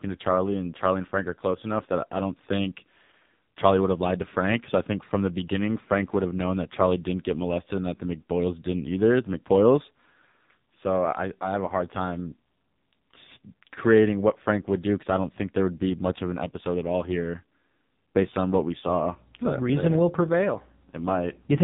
to Charlie, and Charlie and Frank are close enough that I don't think Charlie would have lied to Frank. So I think from the beginning, Frank would have known that Charlie didn't get molested and that the McBoyles didn't either, the McPoyles. So I, I have a hard time creating what Frank would do because I don't think there would be much of an episode at all here based on what we saw. Reason uh, will prevail. It might. You think